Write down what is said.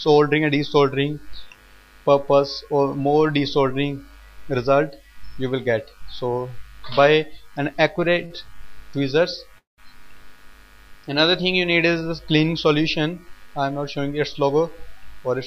soldering and desoldering purpose or more desoldering result you will get so by an accurate tweezers another thing you need is this cleaning solution I'm not showing its logo or its